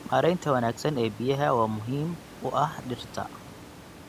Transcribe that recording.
Maareynta wanaagsan ee biyaha waa muhiim u ah dhirta.